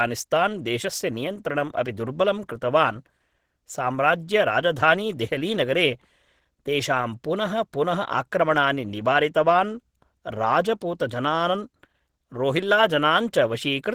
अफगानिस्तान्देशस्य नियन्त्रणम् अपि दुर्बलं कृतवान् साम्राज्यराजधानीदेहलीनगरे तेषां पुनः पुनः आक्रमणानि निवारितवान् राजपूतजनान् रोहिल्लाजनान् च वशीकृत्य